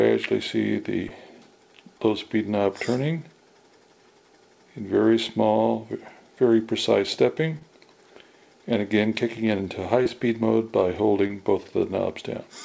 Gradually see the low speed knob turning in very small, very precise stepping and again kicking it into high speed mode by holding both of the knobs down.